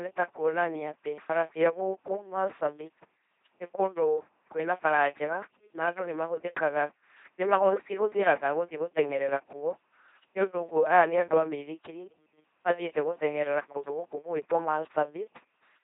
nĩtakuonania atĩ bara cia gũkũ Marsabit nĩ kũndũ kwĩna bara njega na andũ nĩmacihũthĩraga gũthiĩ gũtengerera kuo, nĩ ũndũ ũguo aya nĩ andũ a mĩithikiri mathiĩte gũtengerera kũndũ gũkũ gũgwĩtwo Marsabit,